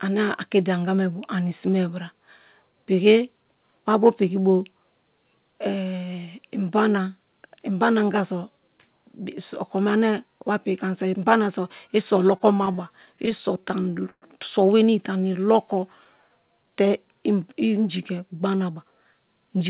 akidi angame bo ani sime bra piki, wa bo piki bo inbana, inbana anga so okome wapiki ke ani soi inbana so i so lokomaba so weni te ani loko te i inji ke gbanaba, inji